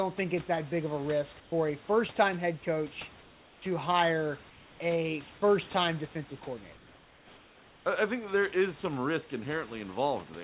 don't think it's that big of a risk for a first time head coach to hire a first time defensive coordinator. I think there is some risk inherently involved